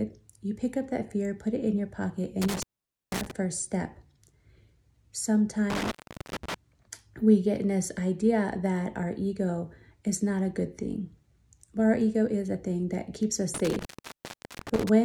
you pick up that fear, put it in your pocket, and first step. Sometimes we get in this idea that our ego is not a good thing. But our ego is a thing that keeps us